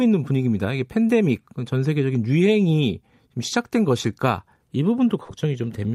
있는 분위기입니다. 이게 팬데믹, 전 세계적인 유행이 시작된 것일까? 이 부분도 걱정이 좀